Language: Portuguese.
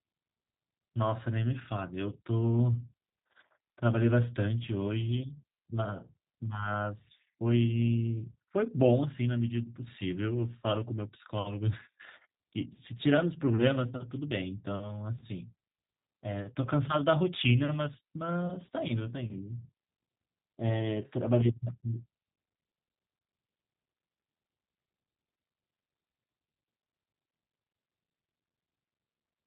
Nossa, nem me fale. Eu tô... Trabalhei bastante hoje, ma- mas, foi... Foi bom, assim, na medida do possível. Eu falo com o meu psicólogo que se tirar os problemas, tá tudo bem. Então, assim, é, tô cansado da rotina, mas, mas tá indo, tá indo. É, trabalhei...